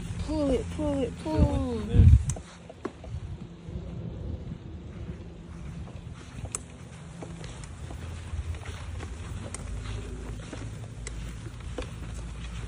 Pull it, pull it, pull.